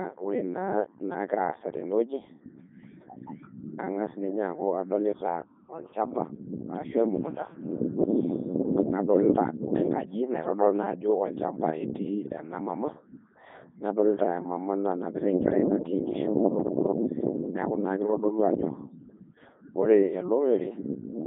ore taa inaagira aasa tenewueji ang'as ninye aaku adolita olchamba arashu emokunta, nadolita enkaji naitodolu naa ajo olchamba otii ena mama, nadolita emama nanapita enkerai natii inkishu, neaku keitodolu naa ajo ore olorere